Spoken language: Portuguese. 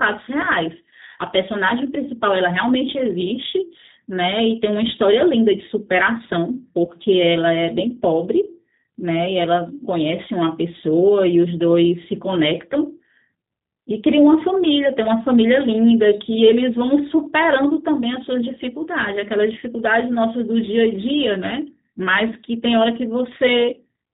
fatos reais. A personagem principal, ela realmente existe, né? E tem uma história linda de superação, porque ela é bem pobre. Né, e ela conhece uma pessoa e os dois se conectam. E cria uma família, tem uma família linda, que eles vão superando também as suas dificuldades, aquelas dificuldades nossas do dia a dia, né? Mas que tem hora que você